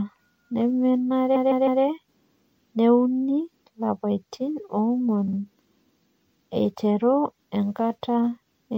nemenare neuni lapaitin ong'wan aiteru enkata